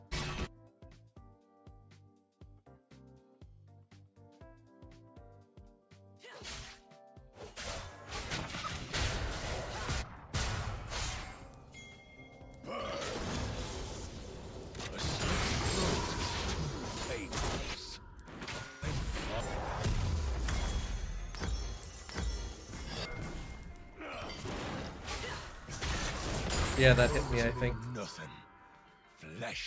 Yeah, that hit me, I think. Nothing. Flesh